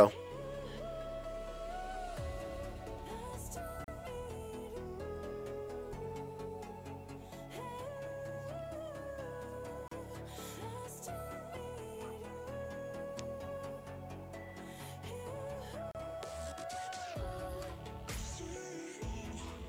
bro.